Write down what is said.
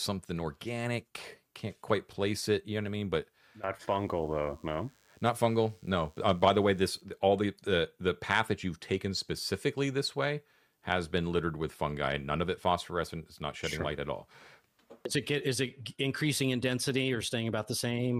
something organic. Can't quite place it. You know what I mean? But not fungal though. No, not fungal. No. Uh, by the way, this all the, the the path that you've taken specifically this way has been littered with fungi. None of it phosphorescent. It's not shedding sure. light at all. Is it get, is it increasing in density or staying about the same?